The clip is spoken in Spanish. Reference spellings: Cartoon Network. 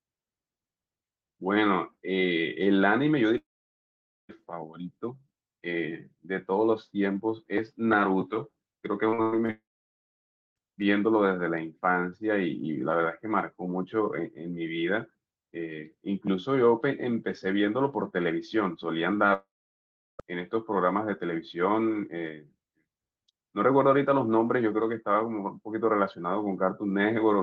Bueno, eh, el anime, yo favorito eh, de todos los tiempos es Naruto. Creo que es un anime viéndolo desde la infancia y, y la verdad es que marcó mucho en, en mi vida. Eh, incluso yo pe- empecé viéndolo por televisión. Solían en estos programas de televisión. eh, no recuerdo ahorita los nombres, yo creo que estaba como un poquito relacionado con Cartoon Network o,